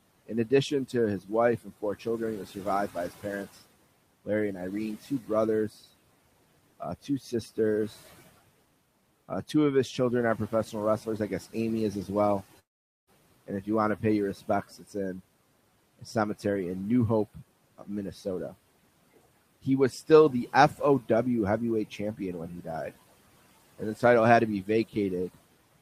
In addition to his wife and four children, he was survived by his parents, Larry and Irene, two brothers, uh, two sisters. Uh, two of his children are professional wrestlers. I guess Amy is as well. And if you want to pay your respects, it's in a cemetery in New Hope, uh, Minnesota. Mm. He was still the FOW heavyweight champion when he died, and the title had to be vacated,